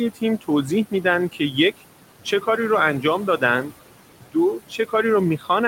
تیم توضیح میدن که یک چه کاری رو انجام دادند دو چه کاری رو میخوان